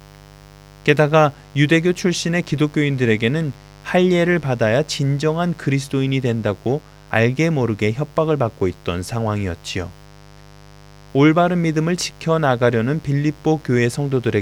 게다가 유대교 출신의 기독교인들에게는 할례를 받아야 진정한 그리스도인이 된다고 알게 모르게 협박을 받고 있던 상황이었지요. 올바른 믿음을 지켜나가려는 빌립보 교회 성도들에게는